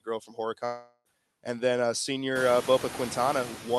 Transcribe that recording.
girl from Horicon. And then uh, senior uh, Bopa Quintana won